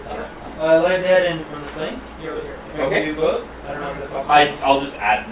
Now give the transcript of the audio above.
Uh, live dead and from the plane? Here, here. Okay. do both? I don't know if that's possible. I, I'll just add